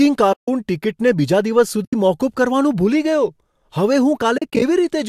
કારકુન ટિકિટને બીજા દિવસ સુધી મોકૂફ કરવાનું ભૂલી ગયો. હવે હું કાલે કેવી રીતે